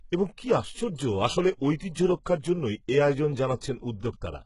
এবং, কি আশ্চর্য, আসলে, ঐতিহ্য রক্ষার জন্যই, এ আয়োজন জানাচ্ছেন, উদ্যোক্তারা